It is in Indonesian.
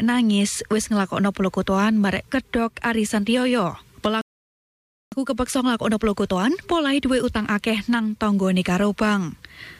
nangis wis ngelakokno pelukutuan barek kedok arisan Rioyo. Pelaku kepeksa nglakokno pelukutuan polai duwe utang akeh nang tonggoni karo bank.